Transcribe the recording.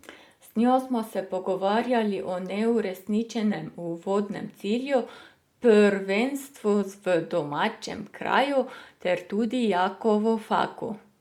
Z njo smo se pogovarjali o neuresničenem uvodnem cilju, prvenstvu v domačem kraju ter tudi Jakovu Faku.